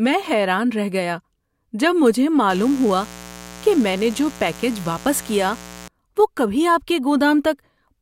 میں حیران رہ گیا جب مجھے معلوم ہوا کہ میں نے جو پیکیج واپس کیا وہ کبھی آپ کے گودام تک